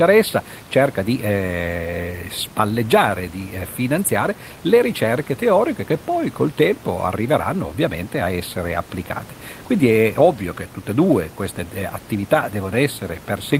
interessa, cerca di eh, spalleggiare, di eh, finanziare le ricerche teoriche che poi col tempo arriveranno ovviamente a essere applicate. Quindi è ovvio che tutte e due queste eh, attività devono essere